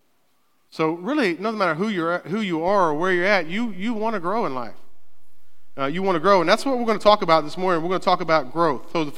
So really, no matter who you're who you are or where you're at, you you want to grow in life. Uh, you want to grow, and that's what we're going to talk about this morning. We're going to talk about growth. So the